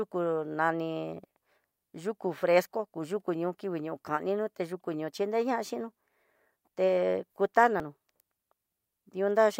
yuku nani, yuku fresco ku yuku ñoo kingui ñoo kani note yukuño xhineñaxi nó té kutana nó dion daxe